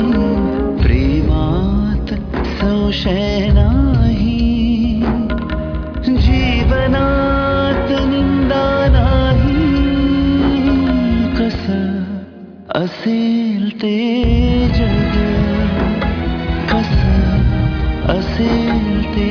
प्रेमात संशय नाही जीवनात निंदा नाही कसं असेल ते जग कस असेल ते